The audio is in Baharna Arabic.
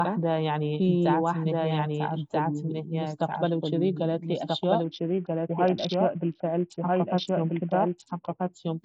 في وحدة يعني ادعت ان اهي تعرف المستقبل وجذي قالت لي اشياء وهاي الاشياء بالفعل تحققت يوم كبرت